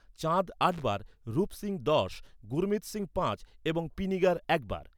চাঁদ আট বার, রূপ সিং দশ, গুরমিত সিং পাঁচ, এবং পিনিগার একবার।